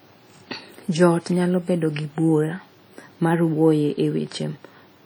Joot nyalo bedo gi bura mar wuoye e weche